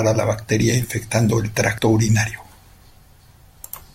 a la bacteria infectando el tracto urinario.